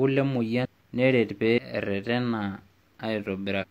lemoyian neret pee eretena aitobiraki